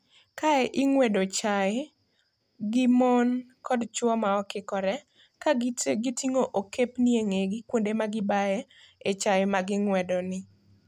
Kae ingwedo chai gi mon kod chuo ma okikore ka gite gitingo okepni e ngegi kuonde ma gibae chai ma gingwedo ni.